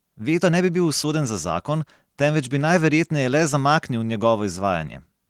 Veto ne bi bil usoden za zakon, temveč bi najverjetneje le zamaknil njegovo izvajanje.